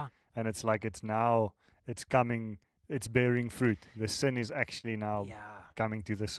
And it's like it's now, it's coming, it's bearing fruit. The sin is actually now yeah. coming to the